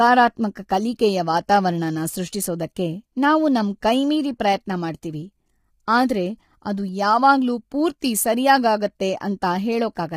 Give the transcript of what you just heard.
ಸಕಾರಾತ್ಮಕ ಕಲಿಕೆಯ ವಾತಾವರಣನ ಸೃಷ್ಟಿಸೋದಕ್ಕೆ ನಾವು ನಮ್ ಕೈಮೀರಿ ಪ್ರಯತ್ನ ಮಾಡ್ತೀವಿ, ಆದ್ರೆ ಅದು ಯಾವಾಗ್ಲೂ ಪೂರ್ತಿ ಸರ್ಯಾಗಾಗತ್ತೆ ಅಂತ ಹೇಳೋಕಾಗಲ್ಲ.